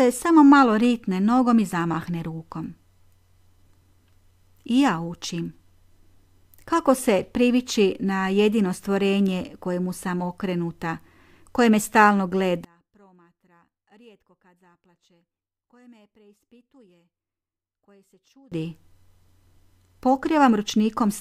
samo malo ritne nogom i zamahne rukom. I ja učim. Kako se privići na jedino stvorenje kojemu sam okrenuta, koje me stalno gleda, promatra, rijetko kad zaplače, koje me preispituje, koje se čudi. Pokrivam ručnikom